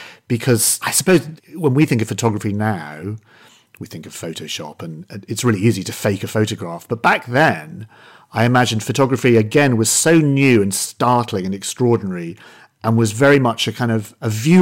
Because I suppose when we think of photography now, we think of Photoshop, and it's really easy to fake a photograph. But back then, I imagine photography again was so new and startling and extraordinary and was very much a kind of a view